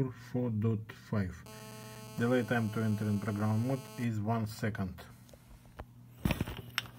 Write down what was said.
4.5 Delay time to enter in programmer mode is 1 second.